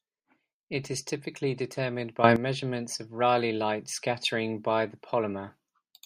It is typically determined by measurements of Rayleigh light scattering by the polymer.